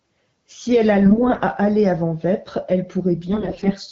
Si elle a loin à aller avant vêpres elle pourrait bien la faire